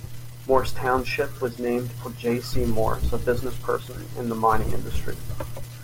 Morse Township was named for J. C. Morse, a businessperson in the mining industry.